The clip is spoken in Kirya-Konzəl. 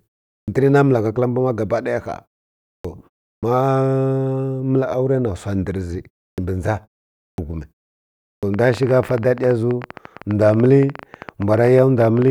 ghətən naməlagha kəl mbw ma ha to mma mel aure na wsa ndər zi kibi dʒa tə ghumi so ndw shi gha fa daɗiya ziw ndw məl ndw ra ya ndw məl